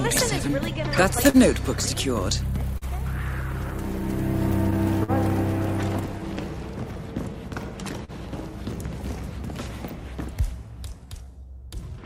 Jameson is really gonna... That's the notebook secured.